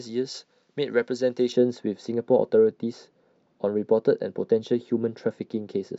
years made representations with Singapore authorities on reported and potential human trafficking cases